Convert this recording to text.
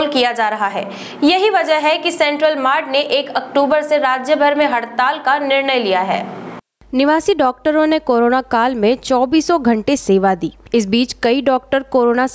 किया जा रहा है यही वजह है कि सेंट्रल मार्ट ने 1 अक्टूबर से राज्य भर में हड़ताल का निर्णय लिया है निवासी डॉक्टरों ने कोरोना काल में चौबीसों घंटे सेवा दी इस बीच कई डॉक्टर कोरोना से